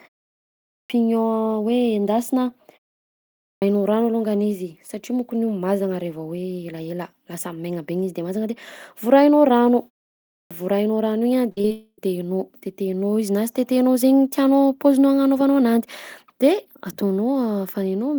champignons hoe endasina: vorahinao rano alongany izy, satria monkony io mazana re vao hoe elaela, lasa maigna be igny izy de mazana de vorahinao rano, vorahinao rano igny a de tetehinao, tetehinao izy na sy tetehinao zaigny tianao paoziny agnanaovanao ananjy, de ataonao afanainao